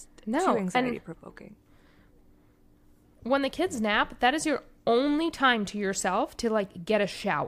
no, too anxiety provoking. When the kids nap, that is your only time to yourself to like get a shower.